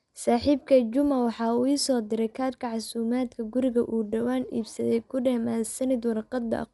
saaxiibkay juma waxa uu ii soo diray kaadhka casumaadda gurigii uu dhawaan iibsaday ku dheh mahadsanid warqadda